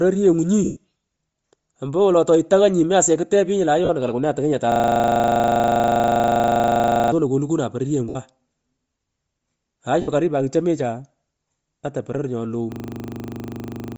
pororyenyi ompowo atuitanyatanyi mi asuyech kutepunyi io ayona kalukune atakinya so io kolukula pororyenywa. aay nganyu pat kuchomecha ata poror nyolow